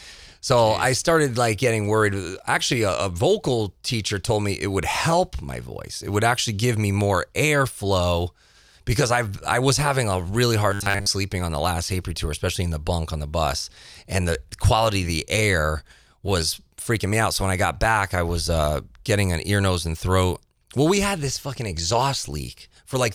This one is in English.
So Jeez. I started like getting worried. Actually, a, a, vocal teacher told me it would help my voice. It would actually give me more airflow because I I was having a really hard time sleeping on the last Hatebreed tour, especially in the bunk on the bus, and the quality of the air was freaking me out. So when I got back, I was uh, getting an ear, nose, and throat. Well, we had this fucking exhaust leak for like